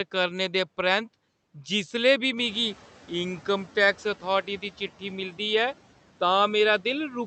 करने दे परैंत्त जिसलै बी मिगी इन्कम टैक्स अथॉरिटीज दी चिट्ठी मिलदी ऐ तां मेरा दिल